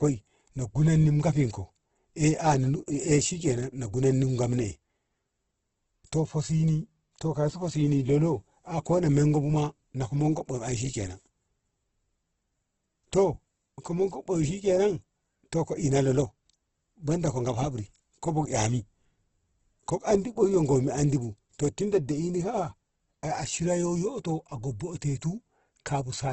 koi na gunan ni gafin ko eh ah eh shikenan na gunan nin gamna eh to fo sini tokauso fa sini lalo ko na mango bu ma na ko mango ai shikenan to ko mongo boi ai shike nan to ka ina lolo banda kaga habri ko bok eh mi kog andi oyu yo handi bu tin da deni ha a shira yo yoto a gog bai te tu kafu sati